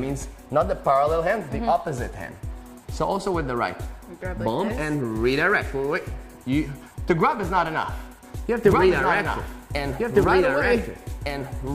means not the parallel hand, the mm -hmm. opposite hand. So also with the right. Grab Boom, and redirect. Wait, wait. You, to grab is not enough. You have to redirect it. And right away,